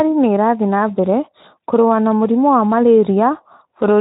nĩ ĩrathiĩ na mbere kũrũa na mũrimũ wa malaria